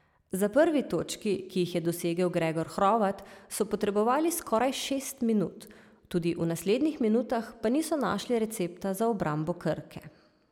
Za prvi točki, ki jih je dosegel Gregor Hrovat, so potrebovali skoraj šest minut, tudi v naslednjih minutah pa niso našli recepta za obrambo Krke.